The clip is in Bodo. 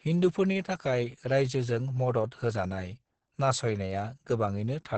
हिन्दुफोरनि थाखाय रायजोजों मदद होजानाय नासयनाया गोबाङैनो